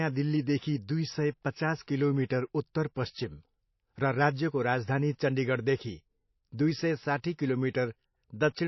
दिल्लीदेखि दुई सय, पचास किलोमिटर उत्तर, पश्चिम र राज्यको राजधानी चन्डिगढदेखि दुई सय, साट्ठी किलोमिटर दक्षिण,